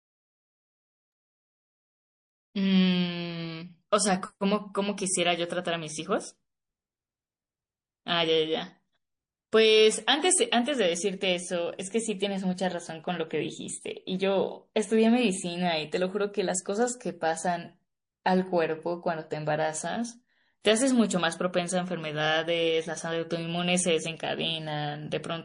Mm, o sea, ¿cómo, cómo quisiera yo tratar a mis hijos? Ah, ya, ya, ya. Pues antes, antes de decirte eso, es que sí tienes mucha razón con lo que dijiste. Y yo estudié medicina y te lo juro que las cosas que pasan al cuerpo cuando te embarazas, te haces mucho más propensa a enfermedades, las autoinmunes se desencadenan, de pronto